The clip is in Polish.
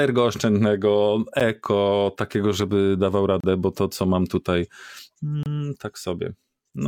energooszczędnego, eko, takiego, żeby dawał radę, bo to, co mam tutaj, mm, tak sobie. No